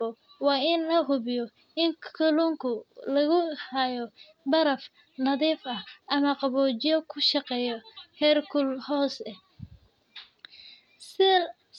waa in la hubiyaa in kalluunka lagu hayo baraf nadiif ah ama qaboojiye ku shaqeeya heerkul hoose,